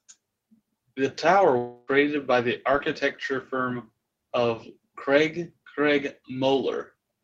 The tower created by the architecture firm of Craig Craig Moller.